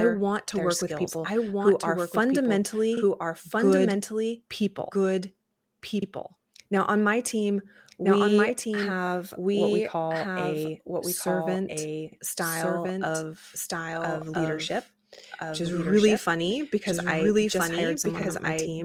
their skills. I want to work with people who are fundamentally good people. Now, on my team, we have what we call a servant style of, of leadership which is really funny because I just hired someone on my team